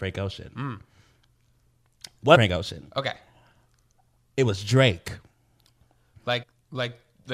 Frank Ocean. Mm. Wasn't Frank Ocean? Okay. It was Drake. Like, like,